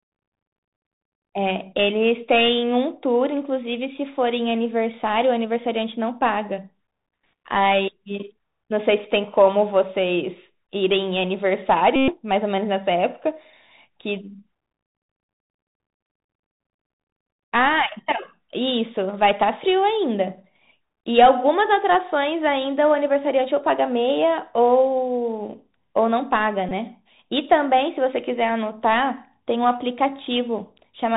É, eles têm um tour, inclusive se for em aniversário, o aniversariante não paga. Aí, não sei se tem como vocês irem em aniversário, mais ou menos nessa época, que, ah, isso, vai estar frio ainda. E algumas atrações ainda o aniversariante ou paga meia ou, ou não paga, né? E também, se você quiser anotar, tem um aplicativo chamado